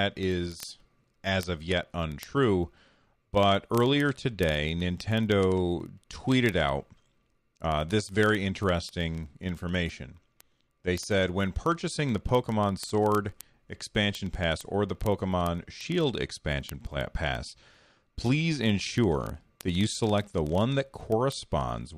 is as of yet untrue, but earlier today, Nintendo tweeted out uh, this very interesting information. They said when purchasing the Pokemon Sword expansion pass or the Pokemon Shield expansion pass, please ensure that you select the one that corresponds